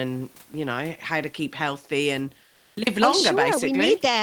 and, you know, how to keep healthy and live oh, longer, oh, sure. basically. We need that.